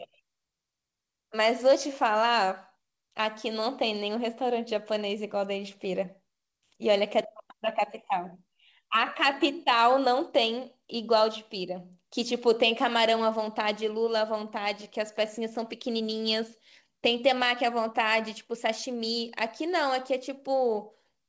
Mas vou te falar, aqui não tem nenhum restaurante japonês igual da Pira. E olha que é da capital. A capital não tem igual de pira. Que, tipo, tem camarão à vontade, lula à vontade, que as pecinhas são pequenininhas. Tem temaki à vontade, tipo, sashimi. Aqui não, aqui é tipo...